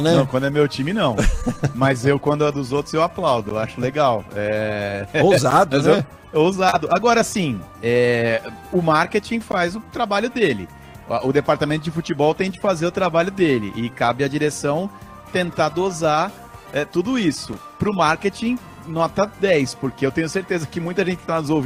né? Não, quando é meu time, não. Mas eu, quando é dos outros, eu aplaudo. Acho legal. É... Ousado, né? Eu... Ousado. Agora, sim, é... o marketing faz o trabalho dele. O departamento de futebol tem de fazer o trabalho dele. E cabe à direção tentar dosar é, tudo isso. Para o marketing, nota 10, porque eu tenho certeza que muita gente que está nos